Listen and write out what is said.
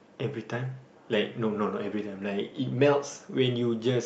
everytime like no no not everytime like it melts when you just